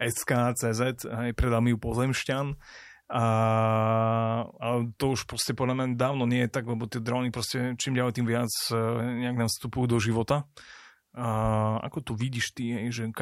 SK, CZ, aj predal mi ju pozemšťan a, a to už proste podľa mňa dávno nie je tak, lebo tie dróny proste čím ďalej tým viac eh, nejak nám vstupujú do života. A ako tu vidíš ty, že